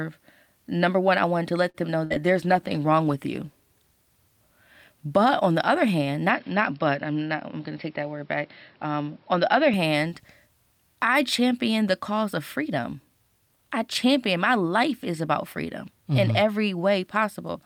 number one, I wanted to let them know that there's nothing wrong with you. But on the other hand, not not but I'm not I'm gonna take that word back. Um, on the other hand, I champion the cause of freedom. I champion my life is about freedom mm-hmm. in every way possible,